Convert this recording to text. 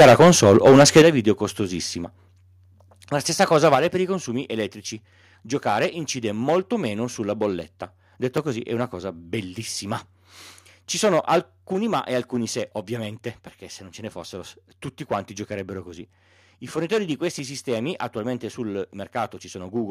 console o una scheda video costosissima. La stessa cosa vale per i consumi elettrici. Giocare incide molto meno sulla bolletta. Detto così, è una cosa bellissima. Ci sono alcuni ma e alcuni se, ovviamente, perché se non ce ne fossero tutti quanti giocherebbero così. I fornitori di questi sistemi, attualmente sul mercato ci sono Google,